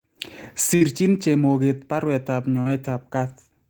Sirchiin chemooget barwetaab nyoetab kaat ?